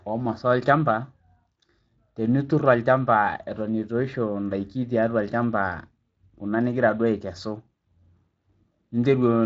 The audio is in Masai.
oo masaa olchamba tenitur olchamba etoneitu eyishu edaiki tiatua olchamba Kuna nigira duo aikesu ninteru